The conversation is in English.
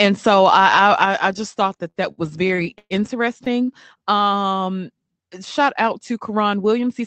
And so I, I, I just thought that that was very interesting. Um, shout out to Karan Williams. He